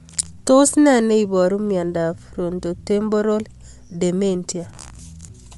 Tos nee neiparu miondop Frontotemporal dementia?